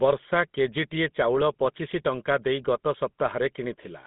ବର୍ଷା କେଜିଟିଏ ଚାଉଳ ପଚିଶି ଟଙ୍କା ଦେଇ ଗତ ସପ୍ତାହରେ କିଣିଥିଲା ।